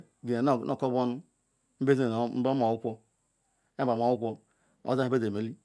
giya nu korbe onu nube zila nnbe maokwukwo nhe be maokwukwo oza nhe bezimele,